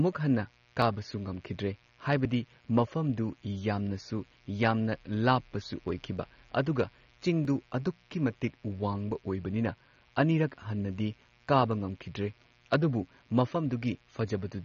ꯑꯃꯨꯛ ꯍꯟꯅ ꯀꯥꯕꯁꯨ ꯉꯝꯈꯤꯗ꯭ꯔꯦ ꯍꯥꯏꯕꯗꯤ ꯃꯐꯝꯗꯨ ꯌꯥꯝꯅꯁꯨ ꯌꯥꯝꯅ ꯂꯥꯞꯄꯁꯨ ꯑꯣꯏꯈꯤꯕ ꯑꯗꯨꯒ ꯆꯤꯡꯗꯨ ꯑꯗꯨꯛꯀꯤ ꯃꯇꯤꯛ ꯋꯥꯡꯕ ꯑꯣꯏꯕꯅꯤꯅ ꯑꯅꯤꯔꯛ ꯍꯟꯅꯗꯤ ꯀꯥꯕ ꯉꯝꯈꯤꯗ꯭ꯔꯦ ꯑꯗꯨꯕꯨ ꯃꯐꯝꯗꯨꯒꯤ ꯐꯖꯕꯗꯨꯗꯤ